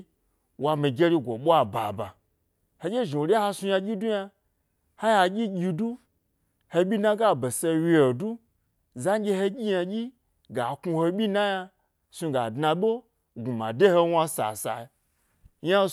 wami gyeri go ɓwababa heɗye zhni wuri ha snu ynaɗyi du yna ha yna ɗyi du he ɓyina ga bese wyo du za nɗye he ɗyi ynaɗyi ga knu he ɓyi na yna snuga dna ɓe gnuma de he wna sasae. Yna